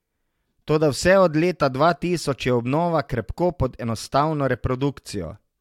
Toda vse od leta dva tisoč je obnova krepko pod enostavno reprodukcijo.